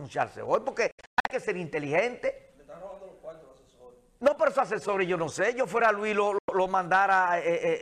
pronunciarse hoy porque hay que ser inteligente. No, pero su asesor, yo no sé. Yo fuera Luis, lo, lo, mandara a